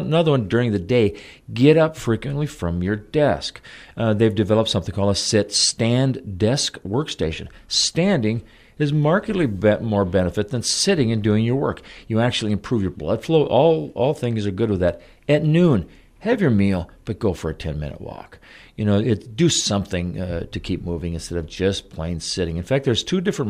Another one during the day, get up frequently from your desk. Uh, they've developed something called a sit stand desk workstation. Standing is markedly be- more benefit than sitting and doing your work. You actually improve your blood flow. All, all things are good with that. At noon, have your meal, but go for a 10 minute walk. You know, it, do something uh, to keep moving instead of just plain sitting. In fact, there's two different